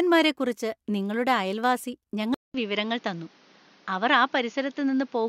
കള്ളന്മാരെക്കുറിച്ച് നിങ്ങളുടെ അയൽവാസി ഞങ്ങൾക്ക് വിവരങ്ങൾ തന്നു , അവർ ആ പരിസരത്ത് നിന്ന്